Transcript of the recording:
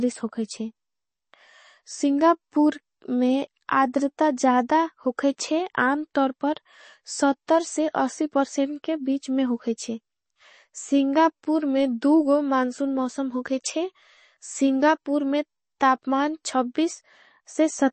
बारिस होगाईचे सिंगापूर। में आद्रता जादा होगाईचे आम तोर पर के बीच में। होगाईचे सिंगापूर में दूगो मांसुन मौसम होगाईचे। सिंगापूर में तापमान